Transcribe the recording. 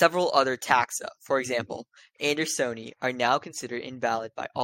Several other taxa, for example "andersoni", are now considered invalid by